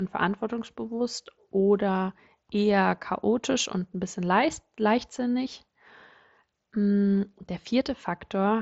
und verantwortungsbewusst oder eher chaotisch und ein bisschen leicht, leichtsinnig. Mm, der vierte Faktor